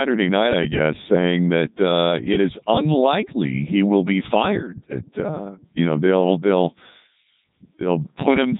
Saturday night, I guess, saying that uh, it is unlikely he will be fired. That, uh, you know, they'll, they'll, they'll put him